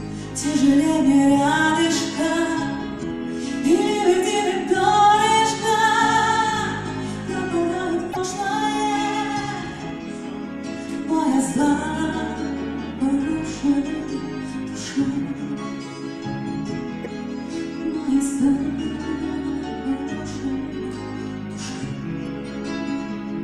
сожаление рядышком Или где перышко Пропадает прошлое Моя злая, душа Моя злая